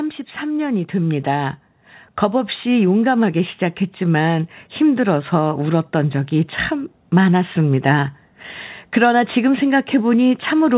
33년이 됩니다. 겁 없이 용감하게 시작했지만 힘들어서 울었던 적이 참 많았습니다. 그러나 지금 생각해보니 참으로